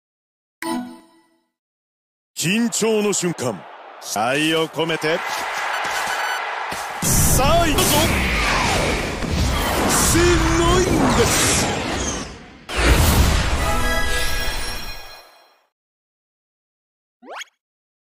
緊張の瞬間待を込めてさあ行ったすごいんです